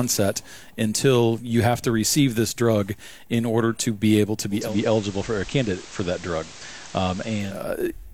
onset until you have to receive this drug in order to be able to be eligible for a candidate for that drug. Um, and uh,